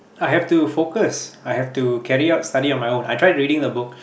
I have to focus I have to carry out study on my own I tried reading the book